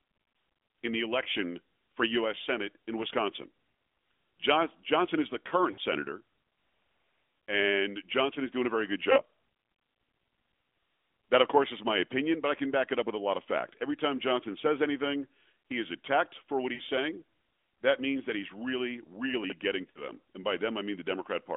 in the election for U.S. Senate in Wisconsin. John- Johnson is the current senator, and Johnson is doing a very good job. That, of course, is my opinion, but I can back it up with a lot of fact. Every time Johnson says anything, he is attacked for what he's saying that means that he's really, really getting to them. And by them, I mean the Democrat